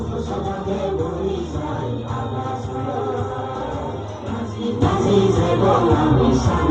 কাছে যাব আমি